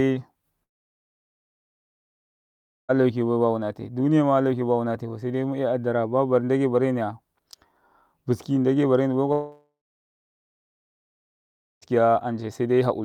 dai lauke bai bawunate duniyayna lauke bai bawunate duniyayma lauke bai ba wunate se dai mu 'yai a ɗ ɗ ara. ba n ɗ agai bareniya biski n ɗ agai barenibai